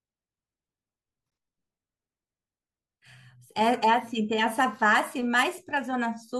É, é assim, tem essa face mais para a Zona